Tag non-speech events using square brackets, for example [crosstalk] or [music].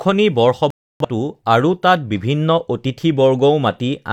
[unintelligible] বৰসবাহ পাতোঁ আৰু তাত বিভিন্ন অতিথি বৰ্গও মাতি